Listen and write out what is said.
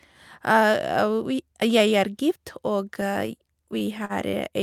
vi Jeg er gift, og j vi har